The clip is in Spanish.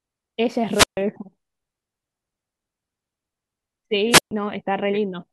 ella es re Sí, no, está re lindo,